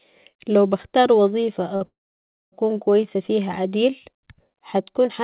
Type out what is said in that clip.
لو بختار وظيفة اكون كويسة فيها عديل، حتكون